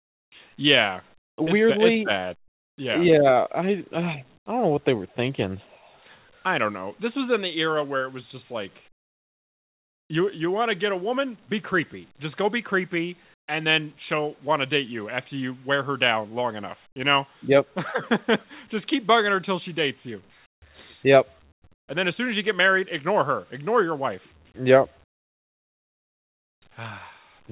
Yeah. Weirdly. It's, it's bad. Yeah. Yeah. I. Uh, I don't know what they were thinking. I don't know. This was in the era where it was just like you you want to get a woman? Be creepy. Just go be creepy and then she'll want to date you after you wear her down long enough, you know? Yep. just keep bugging her till she dates you. Yep. And then as soon as you get married, ignore her. Ignore your wife. Yep.